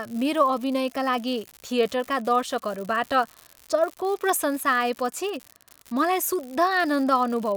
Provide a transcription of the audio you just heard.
मेरो अभिनयका लागि थिएटरका दर्शकहरूबाट चर्को प्रशंसा आएपछि मलाई शुद्ध आनन्द अनुभव